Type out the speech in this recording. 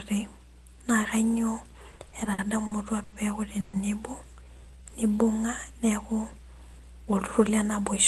naa kanyio etadamutua peeku tenebo nibung'a neeku olturrur le naboisho